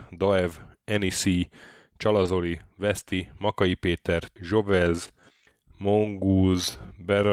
Daev, Enisi, Csalazoli, Veszti, Makai Péter, Zsovez, Mongúz, Beranándor,